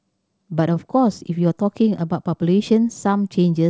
but of course if you're talking about population some changes